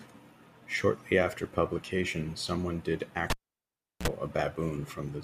Shortly after publication someone did actually a baboon from the